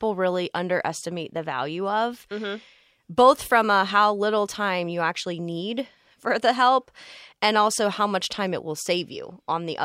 really underestimate the value of, mm-hmm. both from a, uh, how little time you actually need for the help and also how much time it will save you on the